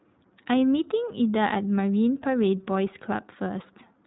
I am meeting Ilda at Marine Parade Boys Club first